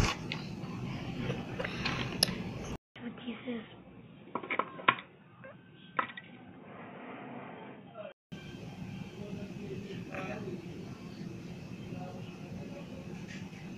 Let's see what this is.